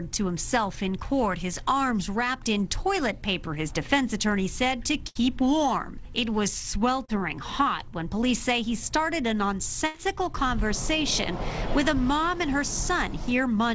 to himself in court, his arms wrapped in toilet paper, his defense attorney said, to keep warm. It was sweltering hot when police say he started a nonsensical conversation with a mom and her son here